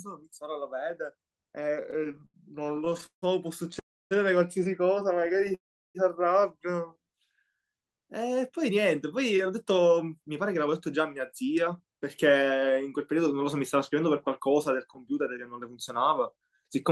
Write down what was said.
pensavo, "Pizzo, ora lo vede, eh, eh, non lo so, può succedere qualsiasi cosa, magari si arrabbia. E poi niente, poi ho detto, mi pare che l'avevo detto già a mia zia, perché in quel periodo, non lo so, mi stava scrivendo per qualcosa del computer che non le funzionava. Siccome